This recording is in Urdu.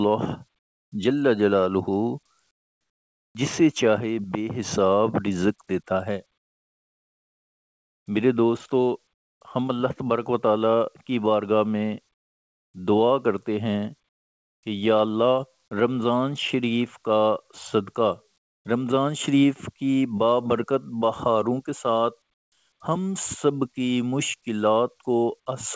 اللہ جل جلالہ جسے چاہے بے حساب رزق دیتا ہے میرے دوستو ہم اللہ تبارک و تعالیٰ کی بارگاہ میں دعا کرتے ہیں کہ یا اللہ رمضان شریف کا صدقہ رمضان شریف کی بابرکت بہاروں کے ساتھ ہم سب کی مشکلات کو